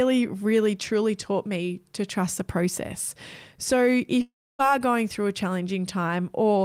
really, really, truly taught me to trust the process. So if are going through a challenging time or